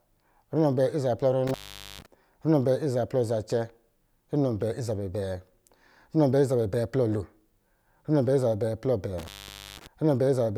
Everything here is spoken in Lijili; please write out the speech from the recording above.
runo abɛɛ ɔsɔ̄ zabɛ plɔ runɔ, runo abɛɛ ɔsɔ̄ zabɛ plɔ zacɛ, runo abɛɛ ɔsɔ̄ zabɛ abɛɛ, runo abɛɛ ɔsɔ̄ zabɛ abɛɛ plɔ abɛɛ, runo abɛɛ ɔsɔ̄ zabɛ abɛɛ plɔ acɛɛ, runo